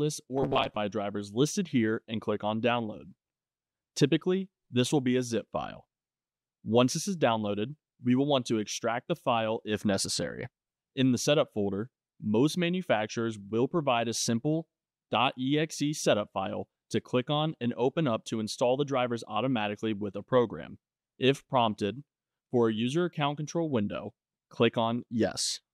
or Wi-Fi drivers listed here and click on download. Typically, this will be a zip file. Once this is downloaded, we will want to extract the file if necessary. In the setup folder, most manufacturers will provide a simple .exe setup file to click on and open up to install the drivers automatically with a program. If prompted, for a user account control window, click on Yes.